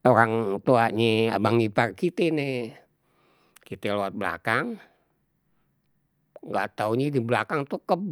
orang tuanye, abang ipar kite nih. Kita lewat belakang, nggak tahunye di belakang itu